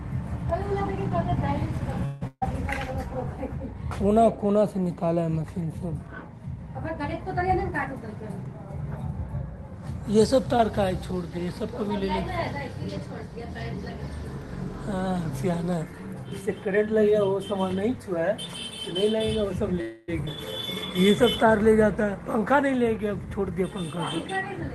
कोना कोना से निकाला है मशीन सब ये सब तार का है छोड़ दे ये सब कभी ले हाँ सियाना है इससे करंट लग गया वो सामान नहीं छुआ है नहीं लगेगा वो सब ले ये सब तार ले जाता है पंखा नहीं ले गया छोड़ दिया पंखा